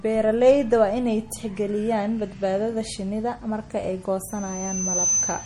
Beeralayda waa in ay tixgeliyaan badbaadada shinnida marka ay goosanayaan malabka.